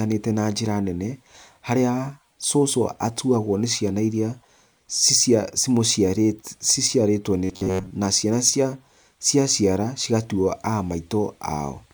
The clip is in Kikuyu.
na njĩra nene, harĩa cũcũ atuagwo nĩ ciana iria ciciarĩtwo nĩke, na ciana ciaciara cigatua a maitũ ao